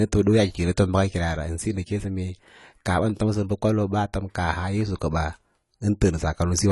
tom bəka yaa ke kiye nə too maara siyo nə keẽ mēe̍ kaa ɓan tomsə kwaloo ba afom kaa haa yesu kaba bən təənəsə ngga usuwi